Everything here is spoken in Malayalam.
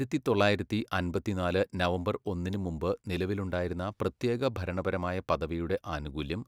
ആയിരത്തി തൊള്ളായിരത്തി അമ്പത്തിനാല് നവംബർ ഒന്നിന് മുമ്പ് നിലവിലുണ്ടായിരുന്ന പ്രത്യേക ഭരണപരമായ പദവിയുടെ ആനുകൂല്യം,